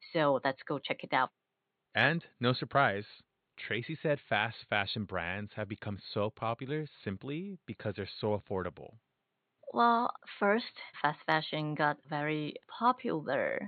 So let's go check it out. And no surprise, Tracie said fast fashion brands have become so popular simply because they're so affordable. Well, first, fast fashion got very popular